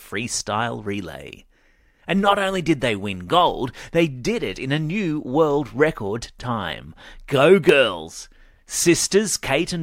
freestyle relay. And not only did they win gold, they did it in a new world record time. Go girls! Sisters Kate and